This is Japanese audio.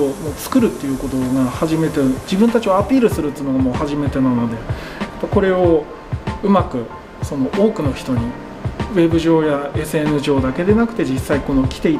をもう作るっていうことが初めて自分たちをアピールするっていうのがもう初めてなのでこれをうまくその多くの人にウェブ上や SN 上だけでなくて実際この来てい